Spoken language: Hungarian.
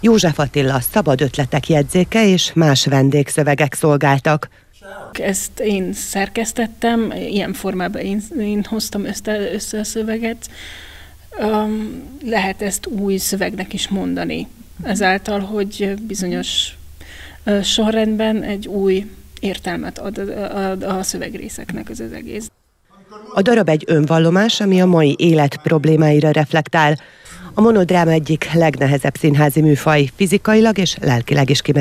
József Attila Szabad Ötletek jegyzéke és más vendégszövegek szolgáltak. Ezt én szerkesztettem, ilyen formában én, én hoztam össze, össze a szöveget. Um, lehet ezt új szövegnek is mondani, ezáltal, hogy bizonyos sorrendben egy új értelmet ad, a szövegrészeknek ez az egész. A darab egy önvallomás, ami a mai élet problémáira reflektál. A monodráma egyik legnehezebb színházi műfaj, fizikailag és lelkileg is